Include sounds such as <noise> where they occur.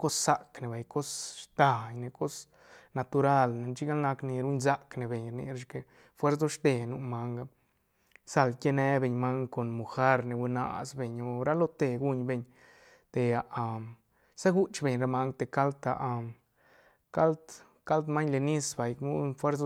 cos sac vay cos daiñne cos natural ne chic nac ni ruñ sac ne beñ rni rashi que fuers dosh te nu manga sal kie ne beñ manga con mojar ni huinas beñ o ra lo te guñ beñ te ah a <duda> sa guch beñ ra manga de cald <hesitation> cald- cald maiñ le nis vay <unintelligible> fuers